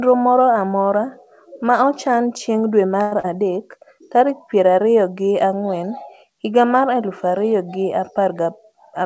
moro amora ma ochan chieng dwe mar adek tarik piero ariyo gi angwen higa mar elufu ariyo gi